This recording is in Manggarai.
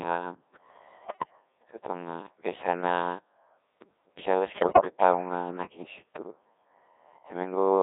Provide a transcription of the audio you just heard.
hang, itu tong biasa'n pisa leso koe taong nakeng situ. Eme nggo